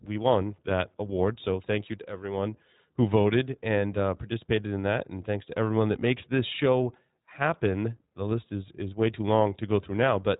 we won that award, so thank you to everyone who voted and uh, participated in that, and thanks to everyone that makes this show happen the list is is way too long to go through now. But